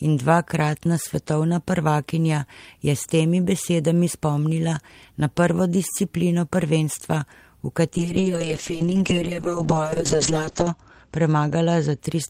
in dvakratna svetovna prvakinja je s temi besedami spomnila na prvo disciplino prvenstva, v kateri jo je Fenningerjeva v boju za zlato premagala za tri